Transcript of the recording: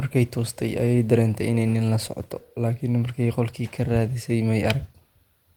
markay toostay ayay dareentay inay nin la socoto, laakiin markay qolkii ka raadisay may arag.